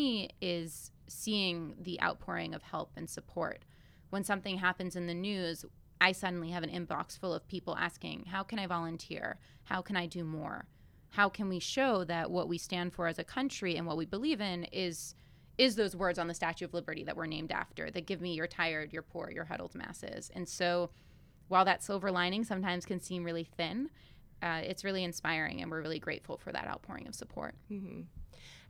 me is seeing the outpouring of help and support. When something happens in the news, I suddenly have an inbox full of people asking, How can I volunteer? How can I do more? How can we show that what we stand for as a country and what we believe in is is those words on the Statue of Liberty that we're named after that give me your tired, your poor, your huddled masses. And so while that silver lining sometimes can seem really thin, uh, it's really inspiring, and we're really grateful for that outpouring of support. Mm-hmm.